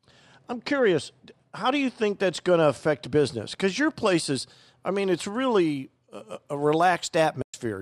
I'm curious, how do you think that's going to affect business? Because your place is, I mean, it's really a, a relaxed atmosphere.